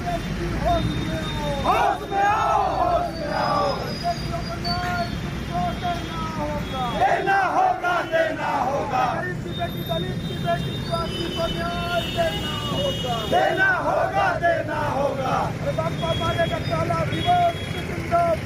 बेटी दलित की बेटी स्वामी को न्याय देना होगा देना होगा देना होगा बापा माले का काला विरोध